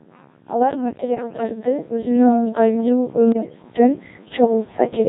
Алар материалдарды өзүнө ыңгайлуу өңүттөн чогултса